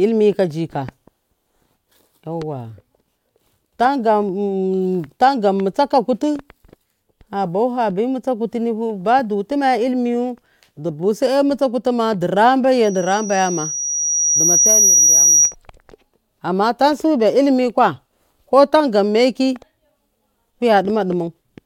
ilimi kajika yawah tangam tangam mutsaka kuti fabafu mutsa kutinifu badu tuma ilimi dubuse mutsa kutini wasika dura beya diraboyauma du tsaye mir damu amma tansu ba ilimi ko tangan meki fiya duma dumau